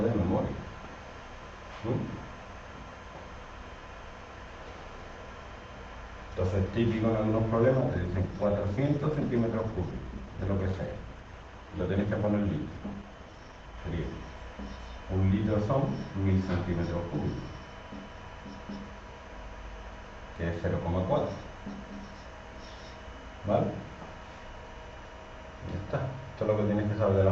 de memoria. ¿Sí? Entonces, típico en algunos problemas te dicen 400 centímetros cúbicos, de lo que sea. Y lo tenéis que poner litro. Un litro son mil centímetros cúbicos. 0,4 ¿vale? ya está esto es lo que tienes que saber de las